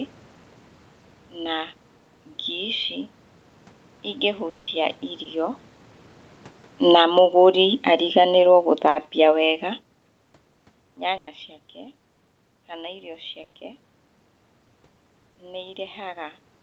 na ngi ici ingĩhutia irio na mũgũri ariganĩrwo gũthambia wega nyanya ciake kana irio ciake, nĩ irehaga